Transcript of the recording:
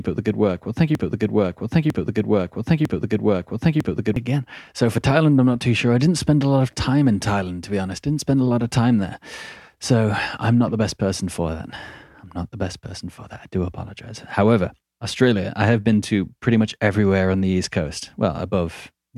again. So for Thailand, I'm not too sure. I didn't spend a lot of time in Thailand, to be honest. Didn't spend a lot of time there. So I'm not the best person for that. I'm not the best person for that. I do apologize. However, Australia, I have been to pretty much everywhere on the East Coast. Well, above,